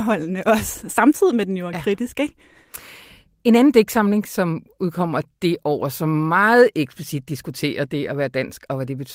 underholdende også, samtidig med den jo er ja. kritisk, ikke? En anden digtsamling, som udkommer det år, som meget eksplicit diskuterer det at være dansk og hvad det